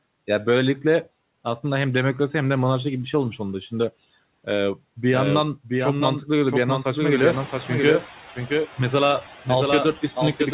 Ya böylelikle aslında hem demokrasi hem de monarşi gibi bir şey olmuş oldu. Şimdi e, bir yandan çok mantıklı geliyor, bir yandan saçma geliyor. Çünkü Mesela 6'ya 4 üstünlükle bir karar